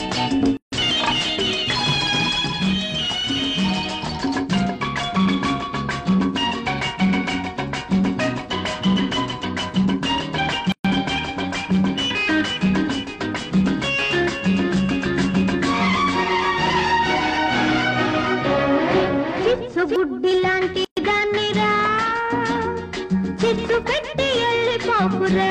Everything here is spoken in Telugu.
ఎత్తు పెట్టి ఎళ్ళి పోకురా